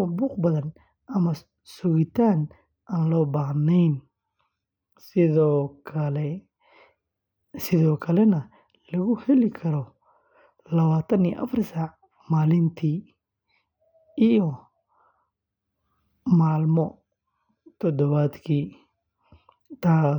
buuq badan ama sugitaan aan loo baahnayn, sidoo kalena lagu heli karo lawaatan iyo afar saac maalintii iyo maalmood toddobaadkii, taasoo sare u qaadaysa isla